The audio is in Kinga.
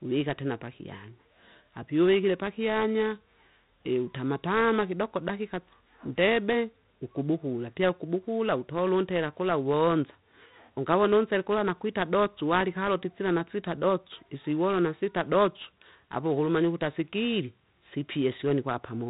wuviha tena pahyanya, apyuvihile pahyanya, utama- tama hidogo dakika tsi- ndebe, wugubuhula, pya ugubuhula wutolu ntela gula wonza, ungawonu nzele gula nagwita dotsu, wali, haloti tsila na tsita dotsu, isiwolo nasita dotsu, apo hulumanyu huta sigilisipye sweni hwa pamoja,